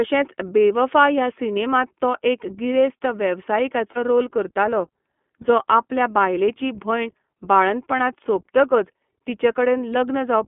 तशेंच बेवफा ह्या सिनेमांत तो एक गिरेस्त वेवसायिकाचो रोल करतालो, जो आपल्या बायलेची भयण बाळंतपणांत सोंपतकच तिचे कडेन लग्न जावपाक